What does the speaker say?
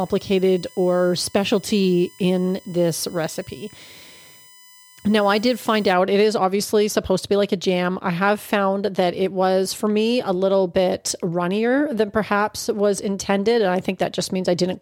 complicated or specialty in this recipe. Now, I did find out it is obviously supposed to be like a jam. I have found that it was, for me, a little bit runnier than perhaps was intended. And I think that just means I didn't